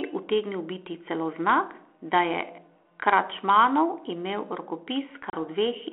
utegnil biti celo znak, da je Kračmanov imel rokopis kar v dveh